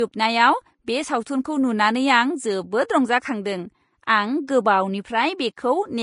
जोबनायाव बे सावथुनखौ नुनानै आं जोबोद रंजाखांदों। आं गोबावनिफ्राय बेखौ